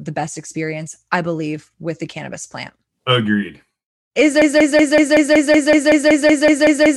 the best experience, I believe, with the cannabis plant. Agreed. Is there with?